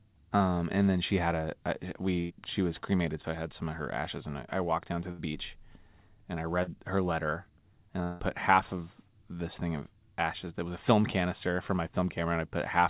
Um, and then she had a, a, we she was cremated, so I had some of her ashes, and I, I walked down to the beach, and I read her letter, and put half of this thing of ashes that was a film canister for my film camera, and I put half